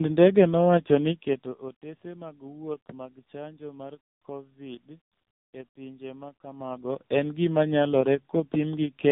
ndege nowacho ni keto otese mag wuoth mag chanjo mar Covid-ve e pinje ma kamago en gima nyalore kopim gi